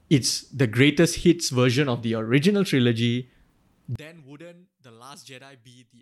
it's the greatest hits version of the original trilogy, then wouldn't The Last Jedi be the